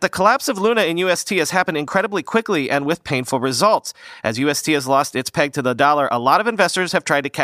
the collapse of Luna in UST has happened incredibly quickly and with painful results. As UST has lost its peg to the dollar, a lot of investors have tried to